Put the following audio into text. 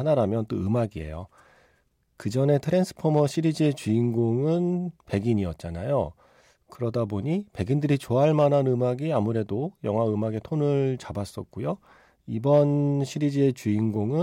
하나라면 또 음악이에요. 그 전에 트랜스포머 시리즈의 주인공은 백인이었잖아요. 그러다 보니 백인들이 좋아할 만한 음악이 아무래도 영화 음악의 톤을 잡았었고요. 이번 시리즈의 주인공은